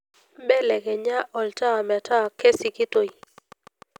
mbelekenya oltaa metaa kesikitoi